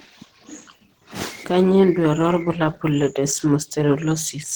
Kanyio enduata wobulabul le Desmosterolosis?